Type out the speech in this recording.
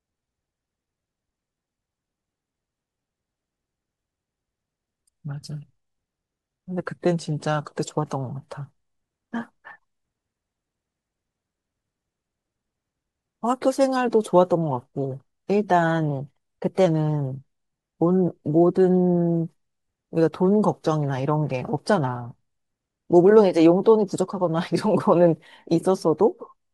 맞아. 근데 그땐 진짜 그때 좋았던 것 같아. 어, 학교 생활도 좋았던 것 같고, 일단 그때는 온, 모든 우리가 돈 걱정이나 이런 게 없잖아. 뭐 물론 이제 용돈이 부족하거나 이런 거는 있었어도,